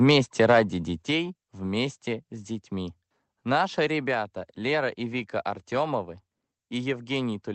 «Вместе ради детей, вместе с детьми». Наши ребята Лера и Вика Артемовы и Евгений